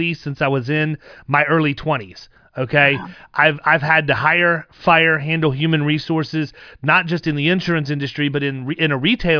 since i was in my early 20s okay i've i've had to hire fire handle human resources not just in the insurance industry but in re- in a retail